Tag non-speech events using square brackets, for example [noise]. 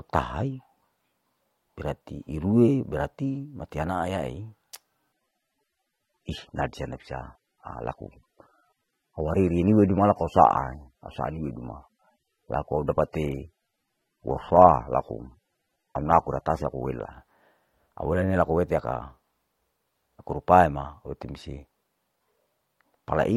tahaei berarti irue beratri mati ana yae, [hesitation] isnafa nafsa au laku awariri niweduma laku au saai saa niwedu ma, laku au dapatewasaa laku au naku ratasa ku wela, au wene laku wete aka, kurupae ma lete mise, ipala